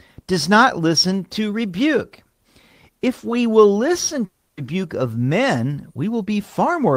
does not listen to rebuke. If we will listen rebuke of men, we will be far more